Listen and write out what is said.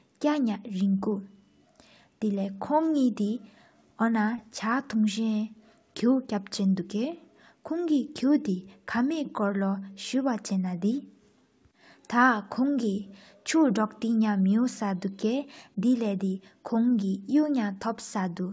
རྒྱ་ནག་རིང་ཁུ་དེ་ལེ་ཁོ་གཉེས་དི་ཨོ་ན། གྲགས་ཐུངས་མཁོག་ཀབ་ཟེན་དུ་ཁ། ཀོང་དགེ་མཁོག་དེ་ཀ་མི་ཁྱེར་སུ་བ་ཆེ་ན་དི། ཐ་ཁོང་གུ་ཆུ་དེ་གི་ཡ་མེ་སོ་དུ་ཁ། ཐ་ཁོང་གུ་ཡུས་ཡ་མཐོང་ས་དུ།